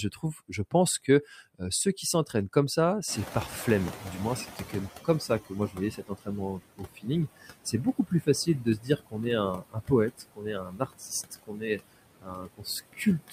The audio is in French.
trouve, je pense que euh, ceux qui s'entraînent comme ça, c'est par flemme. Du moins, c'était comme, ça que moi je voyais cet entraînement au, feeling. C'est beaucoup plus facile de se dire qu'on est un, poète, qu'on est un artiste, qu'on est qu'on sculpte